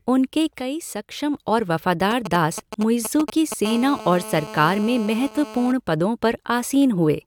उनके कई सक्षम और वफादार दास मुइज़्ज़ू की सेना और सरकार में महत्वपूर्ण पदों पर आसीन हुए।